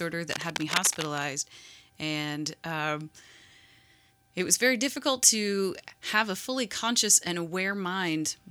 disorder that had me hospitalized and um it was very difficult to have a fully conscious and aware mind,